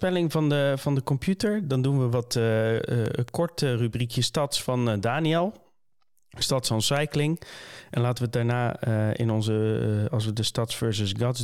van de, van de computer. Dan doen we wat kort rubriekje stads van Daniel cycling En laten we het daarna eh, in onze, eh, als we de stads versus guts